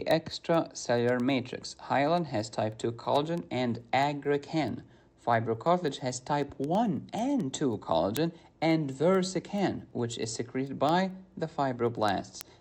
extracellular matrix. Hyaline has type 2 collagen and aggrecan. Fibrocartilage has type 1 and 2 collagen and versican, which is secreted by the fibroblasts.